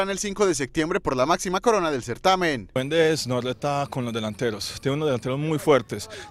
el 5 de septiembre por la máxima corona del certamen. Duendes no está con los delanteros, tiene unos delanteros muy fuertes,